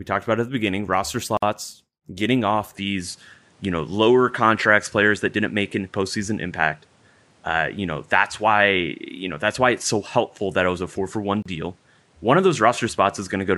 we talked about at the beginning roster slots getting off these you know lower contracts players that didn't make an postseason impact uh, you know that's why you know that's why it's so helpful that it was a four for one deal one of those roster spots is going to go